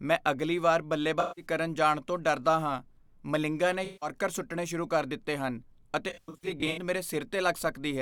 ਮੈਂ ਅਗਲੀ ਵਾਰੀ ਬੱਲੇਬਾਜ਼ੀ ਕਰਨ ਜਾਣ ਤੋਂ ਡਰਦਾ ਹਾਂ। ਮਲਿੰਗਾ ਨੇ ਯਾਰਕਰ ਸੁੱਟਣੇ ਸ਼ੁਰੂ ਕਰ ਦਿੱਤੇ ਹਨ ਅਤੇ ਉਸ ਦੀ ਗੇਂਦ ਮੇਰੇ ਸਿਰ 'ਤੇ ਲੱਗ ਸਕਦੀ